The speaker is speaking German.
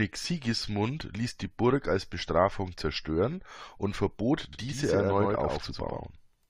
Sigismund ließ die Burg als Bestrafung zerstören und verbot, diese erneut aufzubauen.